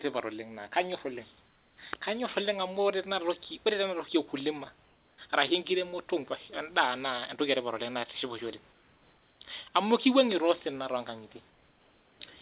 tene na kanyor oleng amu ore entoki okuna tokitin ashu enkiremore endaa na embae etipat oleng naitiship oleng amu kiwangie osina tonkangitie